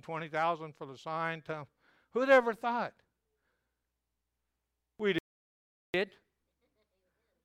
20,000 for the sign? To, who'd ever thought? We did.